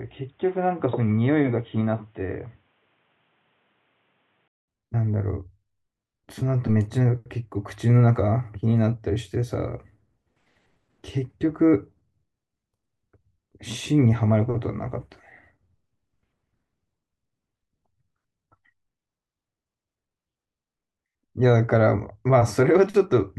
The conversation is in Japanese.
ど、結局なんかその匂いが気になって、なんだろう、その後めっちゃ結構口の中気になったりしてさ、結局芯にはまることはなかった。いや、だから、まあ、それはちょっと